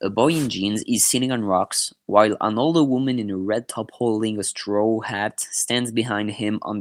A boy in jeans is sitting on rocks while an older women in a red top holding a straw hat stands behind him on